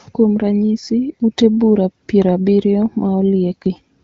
Kuom ranyisi, ute bura piero abiroyo ma olieki